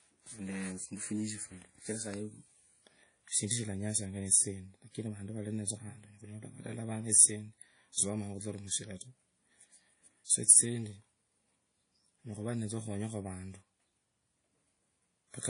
nendee fundu funyinji fwene shindu shilanyasianga netsisendi khandi vantu vali ninatsiao khandi onyala khunyola sivamanja khurumushira taa sa tsisendi onyala khuva ninatso okhobyokho vantu mpaka